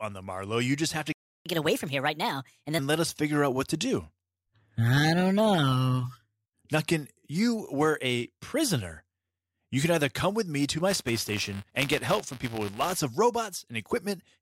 on the Marlow. You just have to get away from here right now and then let us figure out what to do. I don't know. Nutkin, you were a prisoner. You can either come with me to my space station and get help from people with lots of robots and equipment